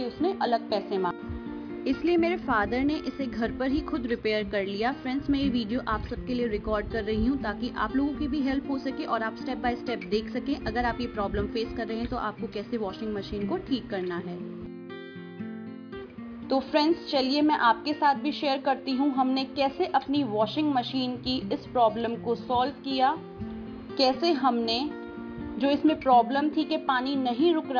उसने अलग पैसे मांगे इसलिए मेरे फादर ने इसे घर पर ही खुद रिपेयर कर लिया फ्रेंड्स मैं ये वीडियो आप सबके लिए रिकॉर्ड कर रही हूँ ताकि आप लोगों की भी हेल्प हो सके और आप स्टेप बाय स्टेप देख सकें अगर आप ये प्रॉब्लम फेस कर रहे हैं तो आपको कैसे वॉशिंग मशीन को ठीक करना है तो फ्रेंड्स चलिए मैं आपके साथ भी शेयर करती हूँ हमने कैसे अपनी वॉशिंग मशीन की इस प्रॉब्लम को सॉल्व किया कैसे हमने जो इसमें प्रॉब्लम थी कि पानी नहीं रुक